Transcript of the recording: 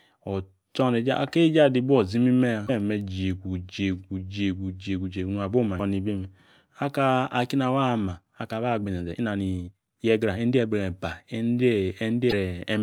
aka eeje adibbua zi omu imime̱ ya, me̱ne̱ ijegu ijegu nung aba ma nibi me̱ Akeni ana ama, aka aba gba inzenze̱ inami inani e̱nde̱